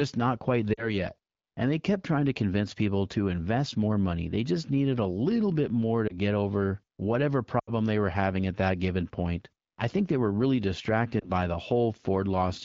just not quite there yet. And they kept trying to convince people to invest more money. They just needed a little bit more to get over whatever problem they were having at that given point. I think they were really distracted by the whole Ford lawsuit,